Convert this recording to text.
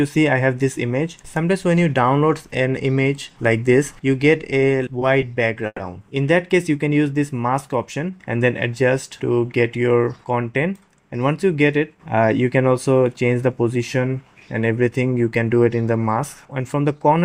see I have this image. Sometimes when you download an image like this, you get a white background. In that case, you can use this mask option and then adjust to get your content. And once you get it, uh, you can also change the position and everything you can do it in the mask and from the corner